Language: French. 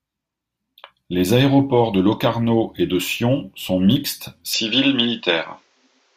Les aéroports de Locarno et de Sion sont mixtes civil-militaire.